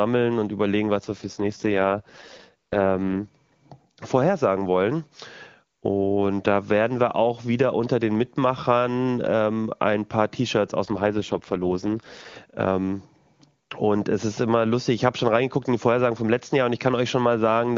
sammeln und überlegen, was wir fürs nächste Jahr ähm, vorhersagen wollen. Und da werden wir auch wieder unter den Mitmachern ähm, ein paar T-Shirts aus dem Heise-Shop verlosen. Ähm, und es ist immer lustig. Ich habe schon reingeguckt in die Vorhersagen vom letzten Jahr und ich kann euch schon mal sagen,